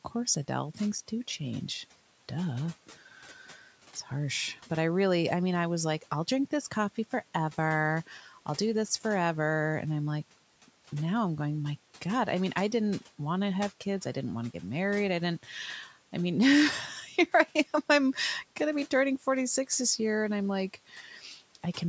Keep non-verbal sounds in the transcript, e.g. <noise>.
course, Adelle, things do change. Duh. It's harsh. But I really, I mean, I was like, I'll drink this coffee forever. I'll do this forever. And I'm like, now I'm going, my God. I mean, I didn't want to have kids. I didn't want to get married. I didn't, I mean, <laughs> here I am. I'm going to be turning 46 this year. And I'm like, I can